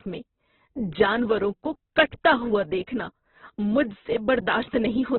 میں جانوروں کو کٹتا ہوا دیکھنا مجھ سے برداشت نہیں ہوتا۔